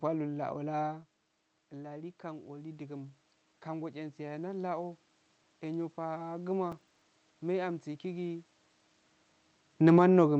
baldu illaoh hili kam wante dugum kango shansi yahe dal howh dan emyo faguma me amsi ekigi numan nodu